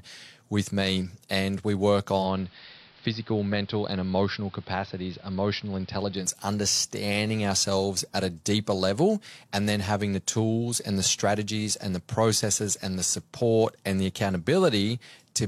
with me, and we work on physical, mental, and emotional capacities, emotional intelligence, understanding ourselves at a deeper level, and then having the tools and the strategies and the processes and the support and the accountability to